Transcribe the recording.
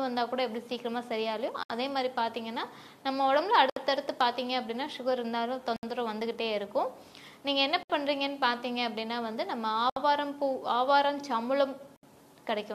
வந்தால் கூட எப்படி சீக்கிரமாக சரியாலையும் அதே மாதிரி பார்த்தீங்கன்னா நம்ம உடம்புல அடுத்தடுத்து பார்த்தீங்க அப்படின்னா சுகர் இருந்தாலும் தொந்தரவு வந்துக்கிட்டே இருக்கும் நீங்கள் என்ன பண்ணுறீங்கன்னு பார்த்தீங்க அப்படின்னா வந்து நம்ம ஆவாரம் பூ ஆவாரம் சம்பளம் கிடைக்கும்